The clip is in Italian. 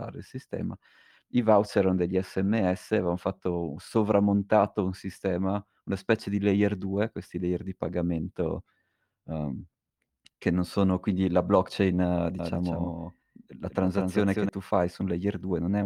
il sistema. I voucher erano degli SMS, avevamo fatto sovramontato un sistema, una specie di layer 2, questi layer di pagamento um, che non sono quindi la blockchain, diciamo, la transazione che tu fai su un layer 2 non è